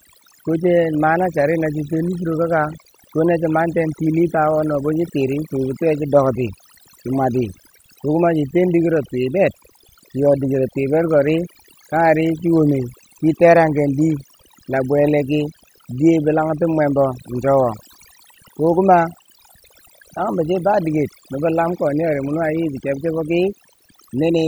koche mana chari nache cho nifiro kakka ko nachi manten tii lita wo nachiya tuu bituweri chi dogti, chi mwa ti kokuma chi ten dikero wiber chinyo dikero twiberko ri kangheri chi womi kwi terangken dii la bwe lee ki diye bilangtummwembo cho wo ko kuma kanghem bo che ba diker nobolam koninyori mwa nuwa ayi bi keb chebo ki